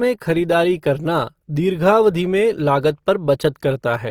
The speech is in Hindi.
में खरीदारी करना दीर्घावधि में लागत पर बचत करता